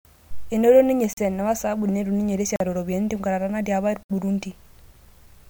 Einoto ninye Senewa saabu netum ninye Resiato ropiyiani tenkwetata natii apa Irburundi